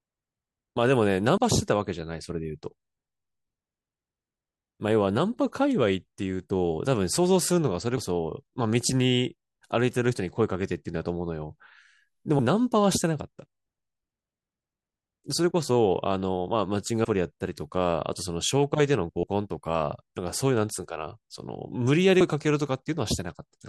まあでもね、ナパしてたわけじゃない、それで言うと。まあ要は、ナンパ界隈っていうと、多分想像するのがそれそ、まあ道に歩いてる人に声かけてっていうんだと思うのよ。でもナンパはしてなかった。それこそ、あの、まあ、マッチングプリやったりとか、あとその紹介での合コンとか、なんかそういう、なんつうんかな、その、無理やり声かけるとかっていうのはしてなかったって